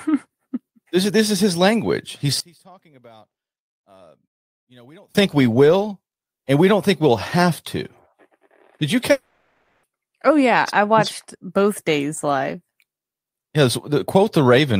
this is this is his language he's he's talking about uh, you know we don't think we will and we don't think we'll have to did you catch oh yeah i watched both days live yeah the Quoth the Raven